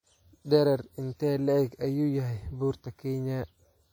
Dherer intee le'eg ayuu yahay Buurta Kenya?